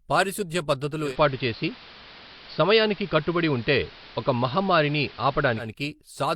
పారిశుధ్య పద్ధతులు ఏర్పాటు చేసి, సమయానికి కట్టుబడి ఉంటే, ఒక మహమ్మారిని ఆపడానికి